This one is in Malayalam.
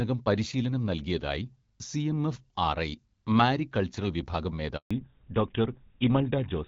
ഇതിനകം പരിശീലനം നൽകിയതായി സിഎംഎഫ്ആർഐ മാരികൾച്ചർ വിഭാഗം മേധാവി ഡോക്ടർ ഇമൽഡ